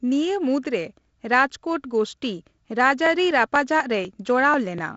ᱱᱤᱭᱟᱹ ᱢᱩᱫxᱨᱮ ᱨᱟᱡᱽᱠᱳᱴ ᱜᱳᱥᱴᱤ ᱨᱟᱡᱽᱟᱹᱨᱤ ᱨᱟᱯᱟᱪᱟᱜ ᱨᱮᱭ ᱡᱚᱲᱟᱣ ᱞᱮᱱᱟ ᱾